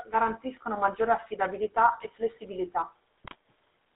garantiscono maggiore affidabilità e flessibilità.